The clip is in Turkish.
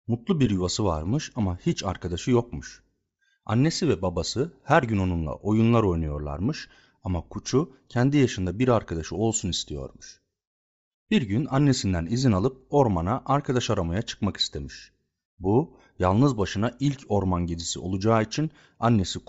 Mutlu bir yuvası varmış ama hiç arkadaşı yokmuş. Annesi ve babası her gün onunla oyunlar oynuyorlarmış ama Kuçu kendi yaşında bir arkadaşı olsun istiyormuş. Bir gün annesinden izin alıp ormana arkadaş aramaya çıkmak istemiş. Bu yalnız başına ilk orman gezisi olacağı için annesi